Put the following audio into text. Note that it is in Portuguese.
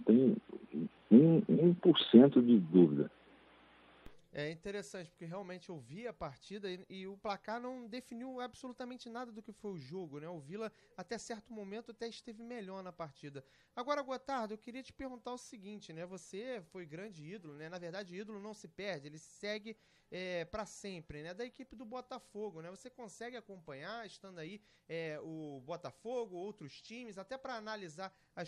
tem um, 1% de dúvida. É interessante, porque realmente eu vi a partida e, e, o placar não definiu absolutamente nada do que foi o jogo, né? O Vila, até certo momento, até esteve melhor na partida. Agora, Gotardo, eu queria te perguntar o seguinte, né? Você foi grande ídolo, né? Na verdade, ídolo não se perde, ele segue é, para sempre, né? Da equipe do Botafogo, né? Você consegue acompanhar, estando aí, é, o Botafogo, outros times, até para analisar as